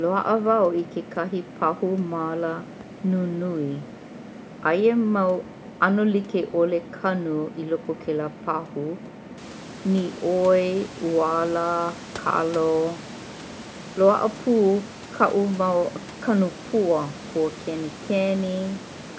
Loa'a wau i kekahi pau mala nunui. Aia mau 'ano like'ole kanu i loko o kēlā pahu nioi, uala, kalo. Loa'a pū ka'u mau kanu pua puakenikeni,